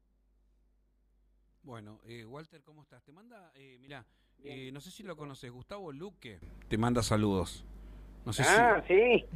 Bueno, eh, Walter, ¿cómo estás? Te manda, eh, mira, no sé si lo conoces, Gustavo Luque te manda saludos. ah, sí.